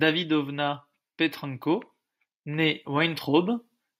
Davidovna Petrenko, née Weintraub,